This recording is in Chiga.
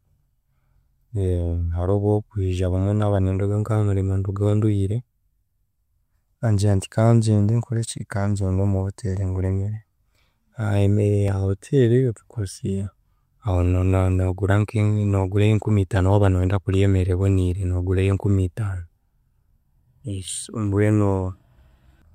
hariho obworikwija obumwe naaba ninduga nk'aha murimo ndugaho nduhire, ngira nti kangyende nkoreki ngira ki, kangyende omu hotel ngure emere, emere ya hotel of course aha no- no- noogura nk'eye noogura eyenkumiitaano waaba nooyenda kurya emere eboniire, noogura ey’enkumiitaano so mbwenu